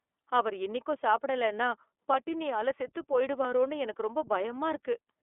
அவர் இன்னிக்கும் சாப்பிடலைன்னா பட்டினியால செத்து போய்டுவாரோன்னு எனக்கு ரொம்ப பயமா இருக்கு.